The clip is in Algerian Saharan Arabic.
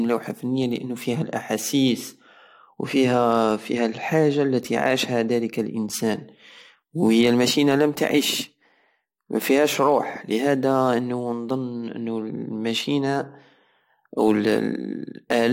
لوح فنية لانو فيه الاحاسيس وفيها فيها الحاجة التي عاشها ذلك النسان وهي المشينة لم تعش مافيهاش الروه لهدا لانو نضن انو المشينة والالات